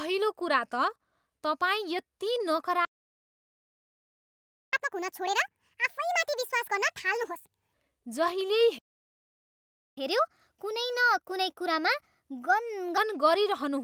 पहिलो कुरा त तपाईँ यति नकारात्मक हुन छोडेर आफैमाथि विश्वास गर्न थाल्नुहोस्। जहिल्यै हेऱ्यो, कुनै न कुनै कुरामा गनगन गरिरहनुहुन्छ।